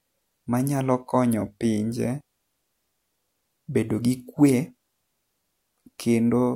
ma nyalo konyo pinje bedo gi kwe kendo